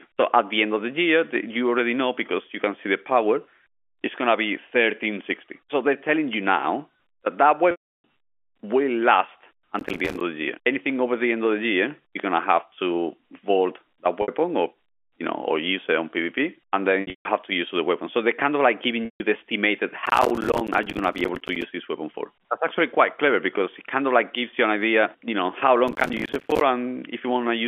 So at the end of the year, you already know because you can see the power it's going to be 1360. So they're telling you now that that weapon will last until the end of the year. Anything over the end of the year, you're going to have to vault that weapon or you know, or use it on PvP, and then you will have to use the weapon. So they're kind of like giving the estimated how long are you gonna be able to use this weapon for. That's actually quite clever because it kind of like gives you an idea, you know, how long can you use it for, and if you wanna use